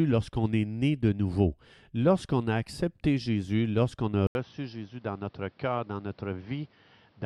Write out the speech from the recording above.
lorsqu'on est né de nouveau. Lorsqu'on a accepté Jésus, lorsqu'on a reçu Jésus dans notre cœur, dans notre vie, dans